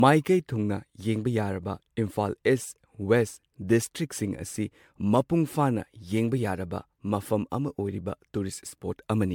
ꯃꯥꯏꯀꯩ ꯊꯨꯡꯅ ꯌꯦꯡꯕ ꯌꯥꯔꯕ ꯏꯝꯐꯥꯜ ꯏꯁ ꯋꯦꯁ ꯗꯤꯁꯇ꯭ꯔꯤꯛꯁꯤꯡ ꯑꯁꯤ ꯃꯄꯨꯡꯐꯥꯅ ꯌꯦꯡꯕ ꯌꯥꯔꯕ ꯃꯐꯝ ꯑꯃ ꯑꯣꯏꯔꯤꯕ ꯇꯨꯔꯤꯁ ꯁ꯭ꯄꯣꯠ ꯑꯃꯅꯤ꯫